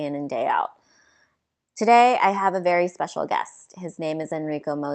in and day out. Today, I have a very special guest. His name is Enrico